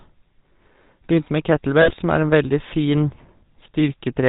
begynte med kettlebells, som er en veldig fin styrketrening